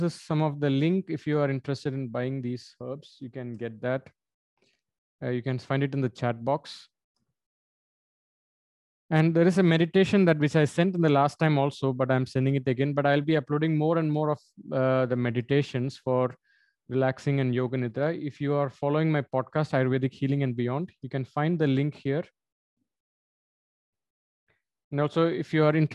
is some of the link. If you are interested in buying these herbs, you can get that uh, you can find it in the chat box. And there is a meditation that which I sent in the last time also, but I'm sending it again. But I'll be uploading more and more of uh, the meditations for relaxing and yoga nidra. If you are following my podcast, Ayurvedic Healing and Beyond, you can find the link here. And also, if you are